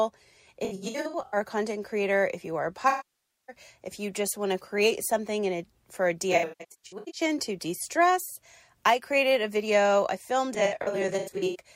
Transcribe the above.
If you are a content creator, if you are a if you just want to create something in a, for a DIY situation to de stress, I created a video. I filmed it earlier this week.